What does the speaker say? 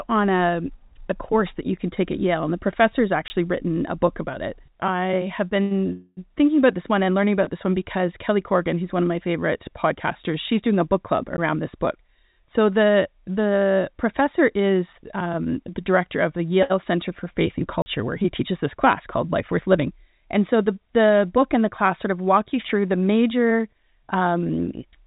on a a course that you can take at Yale, and the professor's actually written a book about it. I have been thinking about this one and learning about this one because Kelly Corrigan, who's one of my favorite podcasters, she's doing a book club around this book. So the the professor is um, the director of the Yale Center for Faith and Culture, where he teaches this class called Life Worth Living. And so the the book and the class sort of walk you through the major um,